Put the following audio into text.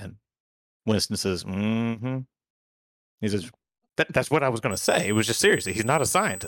And Winston says, "Mm-hmm." He says, that, that's what I was going to say. It was just seriously, he's not a scientist.